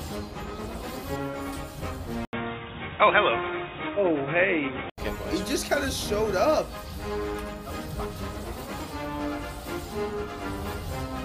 Oh, hello. Oh, hey. He just kind of showed up.